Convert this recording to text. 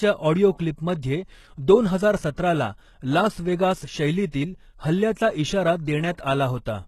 Audio क्लिपमध्ये दोन हजार सतराला लास वेगास शैलीतील हल्ल्याचा इशारा देण्यात आला होता.